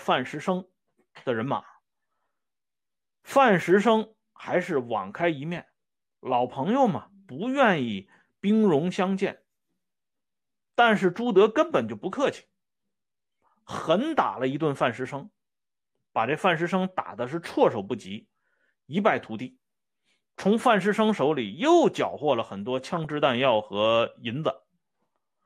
范石生的人马。范石生还是网开一面。老朋友嘛，不愿意兵戎相见，但是朱德根本就不客气，狠打了一顿范石生，把这范石生打得是措手不及，一败涂地，从范石生手里又缴获了很多枪支弹药和银子。